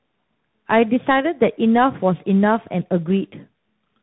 I decided that enough was enough and agreed